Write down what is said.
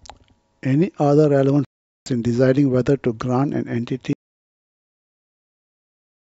any other relevant in deciding whether to grant an entity